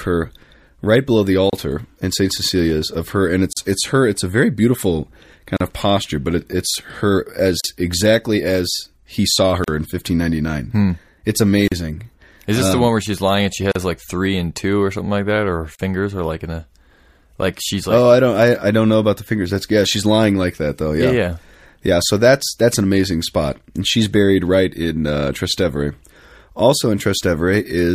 her right below the altar in St. Cecilia's of her. And it's, it's her, it's a very beautiful kind of posture, but it, it's her as exactly as he saw her in 1599. Hmm. It's amazing. Is this um, the one where she's lying and she has like three and two or something like that, or her fingers are like in a, like she's like. Oh, I don't, I, I don't know about the fingers. That's yeah, she's lying like that though. Yeah, yeah, yeah. yeah so that's that's an amazing spot, and she's buried right in uh, Trastevere. Also in Trastevere is